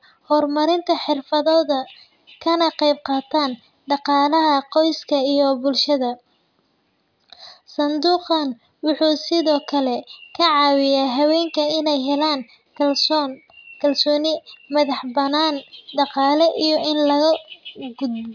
horumariyaan xirfadooda, kana qeybqaataan dhaqaalaha qoyska iyo bulshada. Sanduuqan wuxuu sidoo kale ka caawiyaa haweenka inay helaan kalsooni, madax-bannaani dhaqaale, iyo in laga gudbo